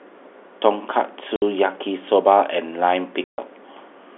Tonkatsu Yaki Soba and Lime Pickle